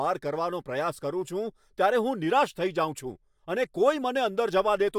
પાર કરવાનો પ્રયાસ કરું છું ત્યારે હું નિરાશ થઈ જાઉં છું અને કોઈ મને અંદર જવા દેતું